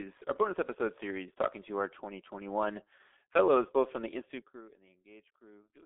our bonus episode series, talking to our 2021 fellows, both from the Institute crew and the Engage crew. Julian